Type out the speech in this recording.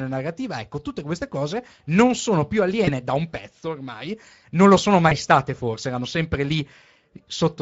narrativa, ecco, tutte queste cose non sono più aliene da un pezzo ormai, non lo sono mai state forse, erano sempre lì sotto